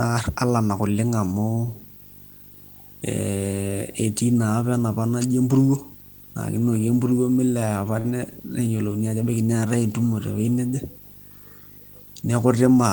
naa alanak oleng' amu ee etii naa enapa naji empuruo naa kinoki empuruo milepa neyiolouni ajo ebaiki neetae entumo tewueji naje nekuti